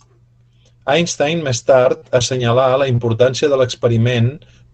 Einstein més tard assenyalà la importància de l'experiment